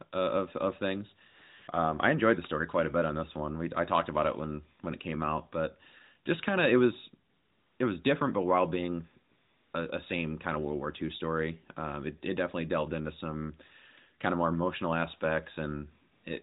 uh, of of things. Um, I enjoyed the story quite a bit on this one. We I talked about it when when it came out, but just kind of it was it was different, but while being a, a same kind of World War II story, um, it, it definitely delved into some kind of more emotional aspects, and it,